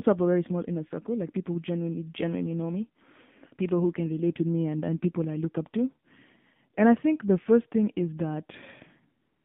also have a very small inner circle, like people who genuinely, genuinely know me, people who can relate with me, and, and people I look up to. And I think the first thing is that